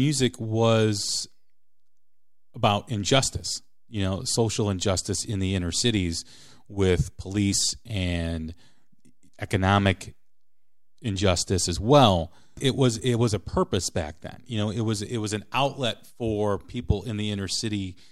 music was about injustice, you know, social injustice in the inner cities with police and economic injustice as well. It was it was a purpose back then. You know, it was it was an outlet for people in the inner city